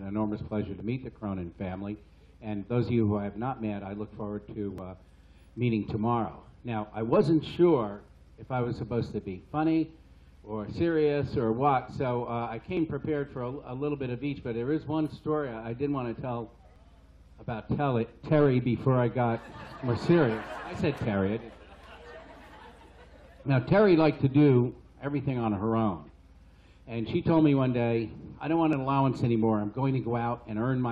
enormous pleasure to meet the Cronin family. And those of you who I have not met, I look forward to uh, meeting tomorrow. Now, I wasn't sure if I was supposed to be funny or serious or what. So uh, I came prepared for a, a, little bit of each, but there is one story I, did did want to tell about tell Terry before I got more serious. I said Terry. I now, Terry liked to do everything on her own. And she told me one day, I don't want an allowance anymore. I'm going to go out and earn my